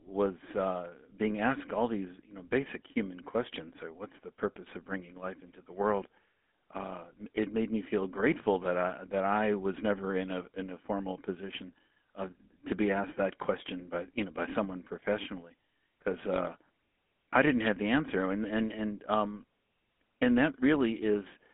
was uh, being asked all these you know basic human questions. So, what's the purpose of bringing life into the world? Uh, it made me feel grateful that I that I was never in a in a formal position of, to be asked that question by you know by someone professionally because uh, I didn't have the answer and and and um, and that really is